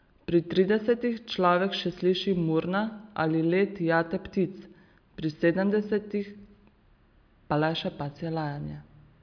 Pri tridesetih človek še sliši murna ali let jate ptic, pri sedemdesetih pa le še pasje lajanje.